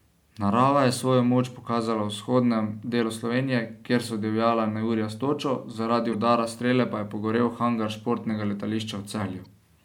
Narava je svojo moč pokazala v vzhodnem delu Slovenije, kjer so divjala neurja s točo, zaradi udara strele pa je pogorel hangar športnega letališča v Celju.